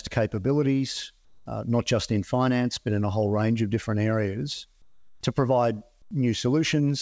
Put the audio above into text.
capabilities, uh, not just in finance, but in a whole range of different areas, to provide new solutions.